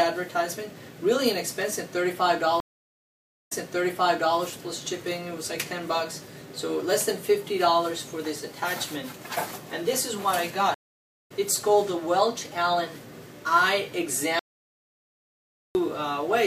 advertisement. Really inexpensive, $35 plus shipping. It was like 10 bucks. So less than $50 for this attachment. And this is what I got. It's called the Welch Allen Eye Examiner. two uh, ways.